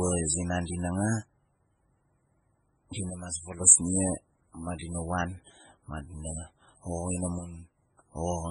zinandi nanga di na mas volos nia madina wan madina woxin amun woxan